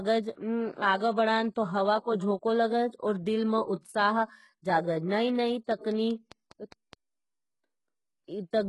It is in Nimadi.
लगज आगे बढ़ज तो हवा को जोको लगज और दिल में उत्साह जागज। नई-नई तबरीक